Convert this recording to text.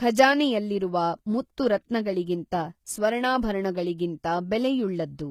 ಖಜಾನೆಯಲ್ಲಿರುವ ಮುತ್ತು ರತ್ನಗಳಿಗಿಂತ, ಸ್ವರ್ಣಾಭರಣಗಳಿಗಿಂತ ಬೆಲೆಯುಳ್ಳದ್ದು